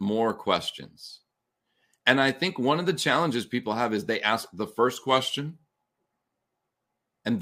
more questions, and I think one of the challenges people have is they ask the first question, and